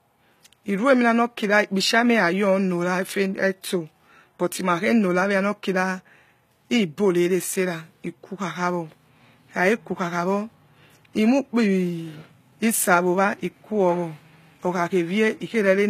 iruemina nokira ikpisha ma erayonora efenatso but makhenoro nokira ibo reresera ikukhakhawo ikhakhe kukakuwo ima ikpi isa wowa iquowo okhakhewie ikhererieni